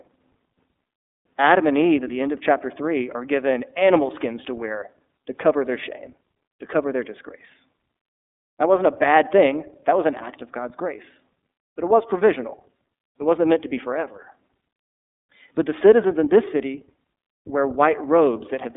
Adam and Eve at the end of chapter 3 are given animal skins to wear to cover their shame, to cover their disgrace. That wasn't a bad thing, that was an act of God's grace. But it was provisional, it wasn't meant to be forever. But the citizens in this city wear white robes that have